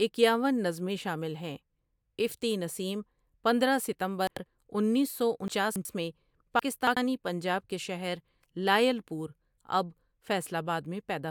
اکیاون نظمیں شامل ہیں افتی نسیم پندرہ ستمبر انیس سو انچاس میں پاکستانی پنجاب کے شہر لائل پور اب فیصل آباد میں پیدا